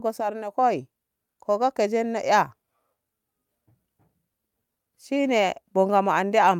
go sarnako'e koga ko jeno ka'a shi ne bo Ngamo andi